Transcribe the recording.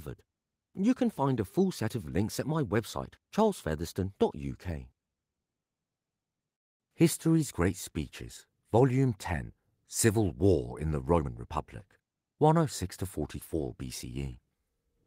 covered. You can find a full set of links at my website, charlesfeatherstone.uk. History's Great Speeches, Volume 10 Civil War in the Roman Republic, 106 44 BCE